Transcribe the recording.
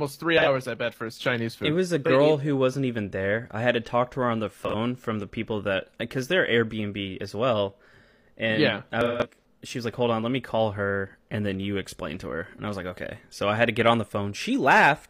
almost three hours, I bet, for his Chinese food. It was a girl he... who wasn't even there. I had to talk to her on the phone from the people that because they're Airbnb as well, and yeah. I was like, she was like, hold on, let me call her, and then you explain to her. And I was like, okay. So I had to get on the phone. She laughed,